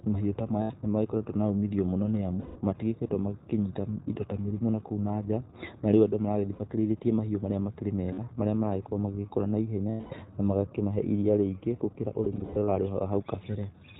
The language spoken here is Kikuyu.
,mahiũ ta maya nĩ magĩkoretwo na umithio mũno nĩamu matigĩkoretwo makĩnyita indo ta mĩrimũ nakũu nanjaa na rĩu andũ maragĩthiĩ makĩrĩithĩtie mahiũ marĩa makĩrĩ mega marĩa maragĩkorwo magĩkũra naihenya na magakĩmahe iria rĩingĩ gũkĩra ũrĩmi ũrĩa ũrarĩ wa hau kambere.